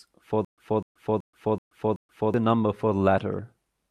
for the the number for the latter.